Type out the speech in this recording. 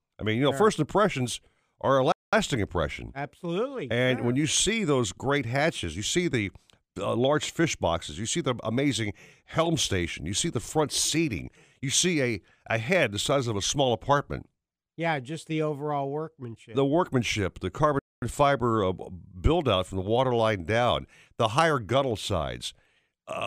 I mean, you know, sure. first impressions are a lasting impression. Absolutely. And yeah. when you see those great hatches, you see the uh, large fish boxes. You see the amazing helm station. You see the front seating. You see a, a head the size of a small apartment. Yeah, just the overall workmanship. The workmanship, the carbon fiber uh, build out from the water line down, the higher gunnel sides, uh,